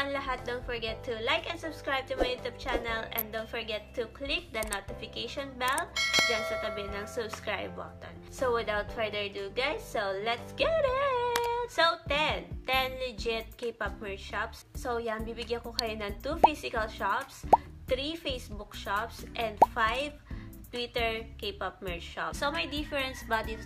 ang lahat, don't forget to like and subscribe to my YouTube channel and don't forget to click the notification bell dyan sa tabi ng subscribe button. So without further ado guys, so let's get it! So, 10. 10 legit K-pop merch shops. So, yan. Bibigyan ko kayo ng 2 physical shops, 3 Facebook shops, and 5 Twitter, K-pop merch shop. So, may difference ba dito